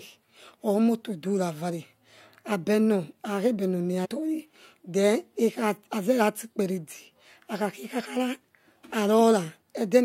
or moto or duravare abene akake benone are otore ohen ekha azera sti kpere edge okakhe khaka ra arora edenike